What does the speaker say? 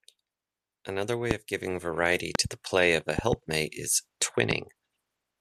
Another way of giving variety to the play of a helpmate is "twinning".